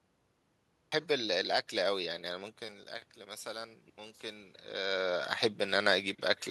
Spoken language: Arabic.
بحب ال- الاكل قوي يعني انا ممكن الاكل مثلا ممكن آه، احب ان انا اجيب اكل